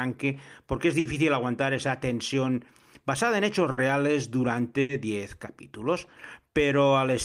arranque, porque es difícil aguantar esa tensión basada en hechos reales durante 10 capítulos. Pero al